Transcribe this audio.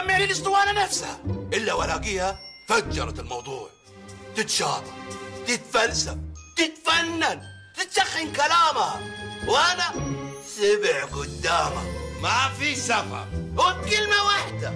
لي الاسطوانه نفسها الا والاقيها فجرت الموضوع تتشاطر تتفلسف تتفنن تتسخن كلامها وانا سبع قدامها ما في سفر وبكلمه واحده